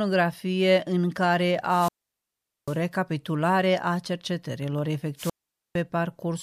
monografie în care recapitulare a cercetărilor efectuate pe parcursul